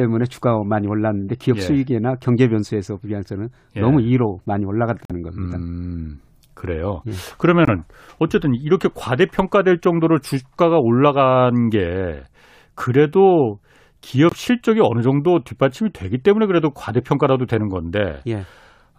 때문에 주가 가 많이 올랐는데 기업 예. 수익이나 경제 변수에서 부양서는 예. 너무 이로 많이 올라갔다는 겁니다. 음, 그래요. 예. 그러면은 어쨌든 이렇게 과대평가될 정도로 주가가 올라간 게 그래도 기업 실적이 어느 정도 뒷받침이 되기 때문에 그래도 과대평가라도 되는 건데 예.